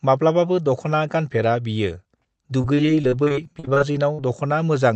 माब्लाबाबो दखना गानफेरा बियो दुगैयै लोबै बिबाजैनाव दखना मोजां